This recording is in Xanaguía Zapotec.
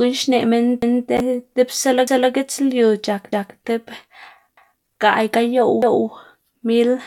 xneꞌ minn diꞌl idibsa lo gitsluuy c̲h̲ak tib gaꞌy gayoꞌw mil